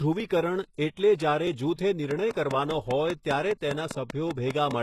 ધ્રુવીકરણ એટલે જ્યારે જૂથે નિર્ણય કરવાનો હોય ત્યારે તેના સભ્યો ભેગા